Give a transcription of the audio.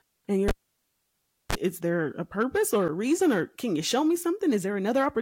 and you're is there a purpose or a reason or can you show me something? Is there another